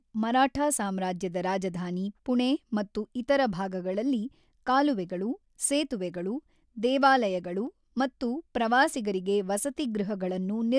ಮರಾಠಾ ಸಾಮ್ರಾಜ್ಯದ ರಾಜಧಾನಿ ಪುಣೆ ಮತ್ತು ಇತರ ಭಾಗಗಳಲ್ಲಿ ಕಾಲುವೆಗಳು, ಸೇತುವೆಗಳು, ದೇವಾಲಯಗಳು ಮತ್ತು ಪ್ರವಾಸಿಗರಿಗೆ ವಸತಿಗೃಹಗಳನ್ನು